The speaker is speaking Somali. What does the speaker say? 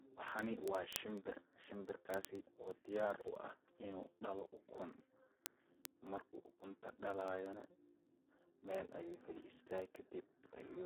Waxani waa shimbir, shimbir kaasi oo diyaar u ah inuu dhalo ukun markuu ukunta dhalayo nah meel ayuu fadhistaa kadib